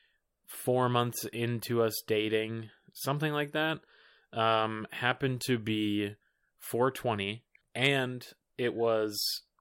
four months into us dating, something like that, um, happened to be 420, and it was